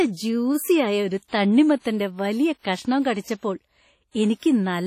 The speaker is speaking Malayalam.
ജ്യൂസി ആയ ഒരു തണ്ണിമത്തന്‍റെ വലിയ കഷ്ണം കടിച്ചപ്പോൾ എനിക്ക് നല്ല